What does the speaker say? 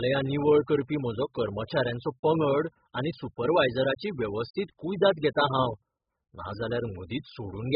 निवळ करपी म्हजो कामेऱ्यांचो पंगड आनी सुपरवायझराची वेवस्थीत कुयदाद घेतां हांव. नाजाल्यार मदींच सोडून